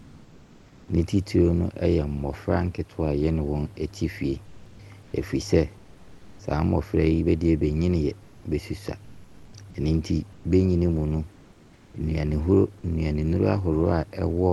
Ne titire no ɛyɛ mmɔfra nketewa a yɛne wɔn te fie. Ɛfiri sɛ saa mmɔfra yi bɛdeɛ bɛnyinieɛ, bɛsusua. Ɛno nti bɛyini mu no nnuane horoɔ, nnuanennuro ahoroɔ ɛwɔ